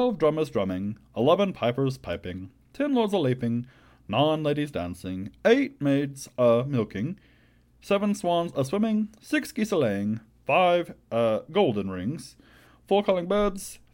Drummers Drumming, 11 Pipers Piping, 10 Lords a Leaping, 9 Ladies Dancing, 8 Maids a Milking, 7 Swans a Swimming, 6 Geese a Laying, 5 uh, Golden Rings, 4 Calling Birds,